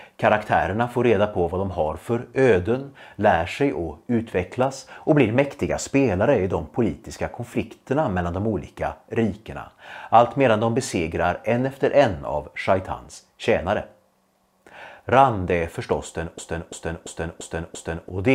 Karaktärerna får reda på vad de har för öden, lär sig och utvecklas och blir mäktiga spelare i de politiska konflikterna mellan de olika rikena. Allt medan de besegrar en efter en av Shaitans tjänare. Rand är förstås den och det